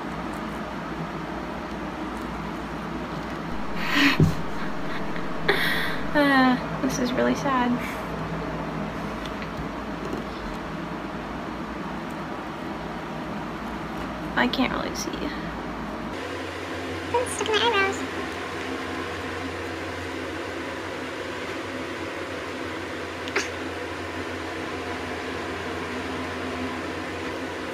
Uh, this is really sad. I can't really see. stuck in my eyebrows.